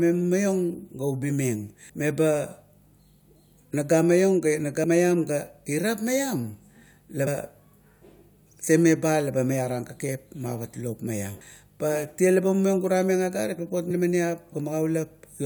memumaiong ga ubimeng eba naga maiong ga nagap maiam ga irapmaim leba temeba leba maiarang kekep paet lop maiam. Pa tiea laba mumaiong gurameng agarit papot ma teip ga magaulap